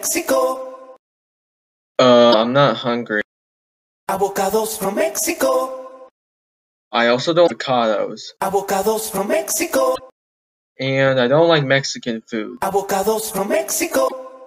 Mexico. Uh, I'm not hungry. Avocados from Mexico. I also don't avocados. Avocados from Mexico. And I don't like Mexican food. Avocados from Mexico.